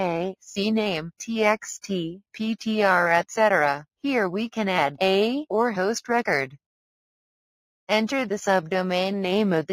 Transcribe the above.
CNAME, TXT, PTR etc. Here we can add A or host record. Enter the subdomain name of the